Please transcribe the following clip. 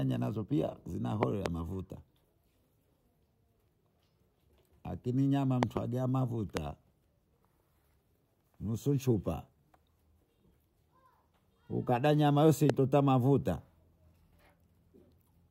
nataga pia zina ho ya mafuta lakini nyama twadia mafuta nusu chupa ukadanyama usi utamafuta